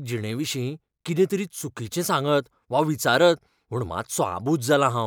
जिणेविशीं कितें तरी चुकीचें सांगत वा विचारत म्हूण मातसों आबूज जालां हांव.